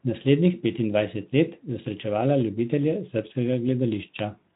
Naslednjih petindvajset let je osrečevala ljubitelje srbskega gledališča.